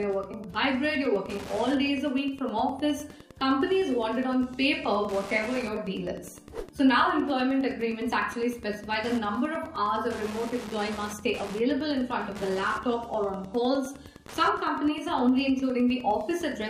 you're working hybrid, you're working all days a week from office, Companies wanted on paper whatever your deal is. So now employment agreements actually specify the number of hours a remote employee must stay available in front of the laptop or on calls. Some companies are only including the office address